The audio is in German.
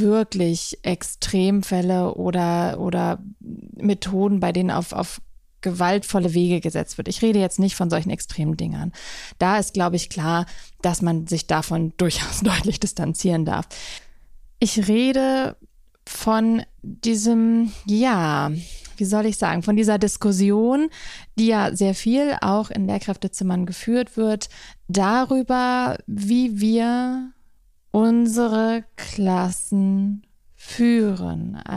wirklich Extremfälle oder, oder Methoden, bei denen auf, auf gewaltvolle Wege gesetzt wird. Ich rede jetzt nicht von solchen extremen Dingern. Da ist, glaube ich, klar, dass man sich davon durchaus deutlich distanzieren darf. Ich rede von diesem, ja, wie soll ich sagen, von dieser Diskussion, die ja sehr viel auch in Lehrkräftezimmern geführt wird, darüber, wie wir unsere Klassen führen.